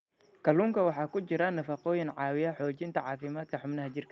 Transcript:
Kalluunka waxaa ku jira nafaqooyin caawiya xoojinta caafimaadka xubnaha jirka.